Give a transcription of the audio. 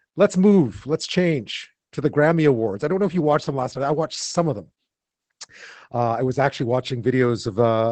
let's move, let's change to the Grammy Awards. I don't know if you watched them last night. I watched some of them. Uh, I was actually watching videos of uh,